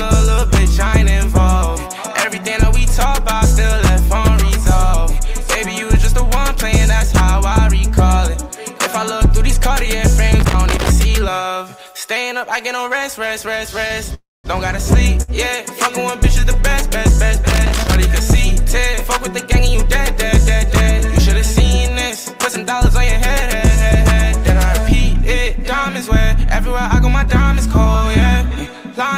little bitch, I ain't involved. Everything that we talk about still. I get on rest, rest, rest, rest. Don't gotta sleep, yeah. Fuckin' with bitches the best, best, best, best. Shorty can see, it. Fuck with the gang and you dead, dead, dead, dead. You should've seen this. Put some dollars on your head, head, head, head. Then I repeat it. Diamonds wet. Everywhere I go, my diamonds cold, yeah. Line